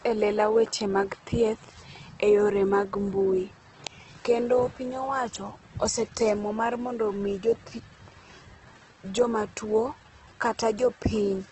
e lela weche mag thieth e yore mag mbui. Kendo piny owacho osetemo mar mondo mi jothieth, joma tuo kata jopiny